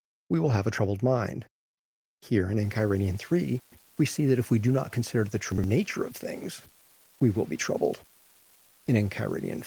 we will have a troubled mind. Here in Enchiridion 3, we see that if we do not consider the true nature of things, we will be troubled. In Enchiridion